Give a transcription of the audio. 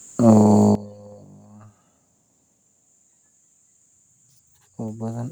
oo baadan